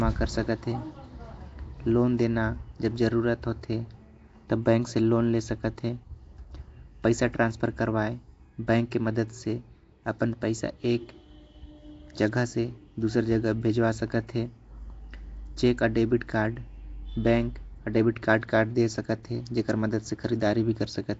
जमा कर सकत हैवे लोन देना जब जरूरत होते। तब बैंक से लोन ले सकत हे पैसा ट्रांसफर करवाय। बैंक के मदद से एक जगह से दुसर जगह भेजवा सकत हे। जेकर debit card bank debit card दे सकत हे। ओकर मदद ले खरीदारी भी कर सकत हे।